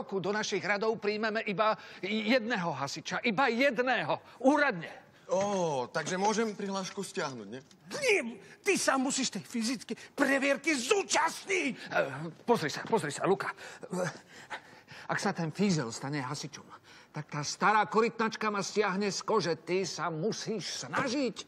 roku do našich radov príjmeme iba jedného hasiča. Iba jedného. Úradne. Ó, oh, takže môžem prihlášku stiahnuť, nie? Nie, ty sa musíš tej fyzické previerky zúčastniť! Uh, pozri sa, pozri sa, Luka. E, ak sa ten fízel stane hasičom, tak tá stará korytnačka ma stiahne z kože. Ty sa musíš snažiť.